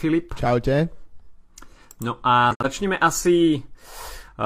Filip. Čaute. No a začneme asi uh,